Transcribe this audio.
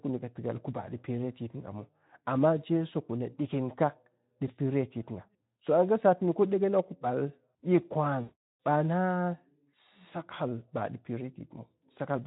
kuni kɨtekel ku ba ɗi pe retyit nga muw amma jesu kuni ɗikɨn ka ɗii pe retyit nga, so an kɨ sat ni ku ɗeƙena ku ɓal. Yi kwan ɓaa na sakal ba ɗii pe retyit mu sakal